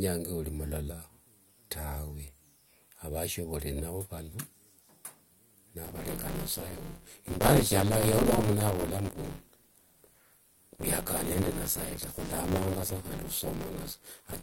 inyanga yolimulola tawe. Avasio voliinavo vano, nivalinga nasaye wuwo. Embara shia ulirakho mundu navola mbu yakanire be nasaye ta. Khulamanga sa handi khusomamangasa.